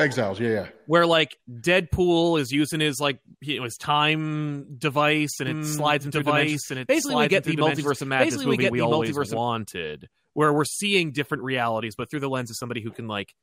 Exiles, yeah, yeah. Where like Deadpool is using his like you know, his time device and it slides him through dimensions. Basically, we get the multiverse of madness movie we always wanted, where we're seeing different realities, but through the lens of somebody who can like